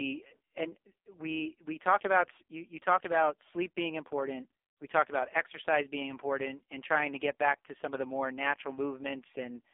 and we we talked about you you talked about sleep being important. We talked about exercise being important and trying to get back to some of the more natural movements and